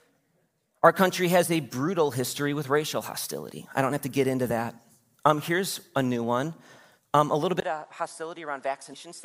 Our country has a brutal history with racial hostility. I don't have to get into that. Um, here's a new one um, a little bit of hostility around vaccination